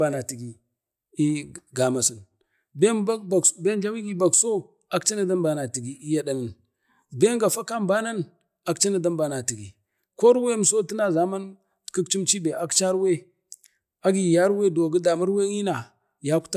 banatigi i gamasin, ben jlawigi bakso akchama danbanatigi i aɗanin, ben gafa kambanan akchana dambanati, korwen zamanit kikci agiyarwe duwon gidamin way kwaya yakta